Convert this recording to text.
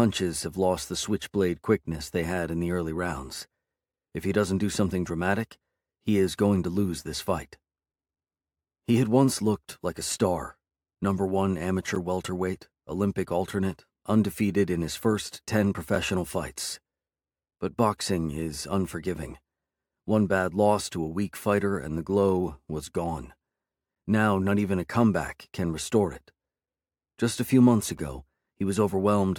punches have lost the switchblade quickness they had in the early rounds. If he doesn't do something dramatic, he is going to lose this fight. He had once looked like a star number one amateur welterweight, Olympic alternate, undefeated in his first 10 professional fights. But boxing is unforgiving. One bad loss to a weak fighter, and the glow was gone. Now, not even a comeback can restore it. Just a few months ago, he was overwhelmed